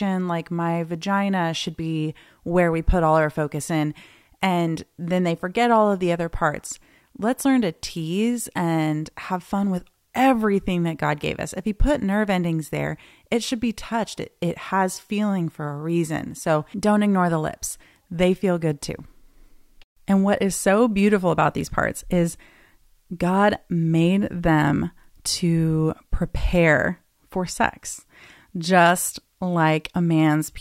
like my vagina should be where we put all our focus in. And then they forget all of the other parts let's learn to tease and have fun with everything that God gave us. If He put nerve endings there, it should be touched. It, it has feeling for a reason. So don't ignore the lips, they feel good too. And what is so beautiful about these parts is God made them to prepare for sex, just like a man's